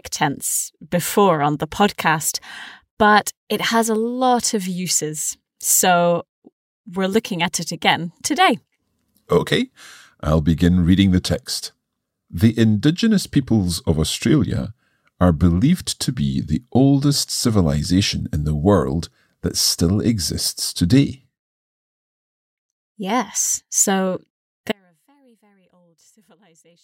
tense before on the podcast, but it has a lot of uses. So we're looking at it again today. Okay, I'll begin reading the text. The indigenous peoples of Australia are believed to be the oldest civilization in the world that still exists today. Yes, so they're